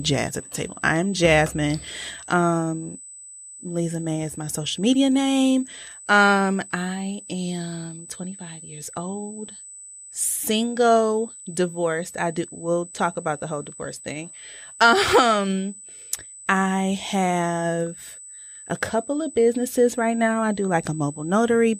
Jazz at the table, I am Jasmine. Um, Leeza Mae is my social media name. Um, I am 25 years old, single, divorced. I do. We'll talk about the whole divorce thing. Um, I have a couple of businesses right now. I do like a mobile notary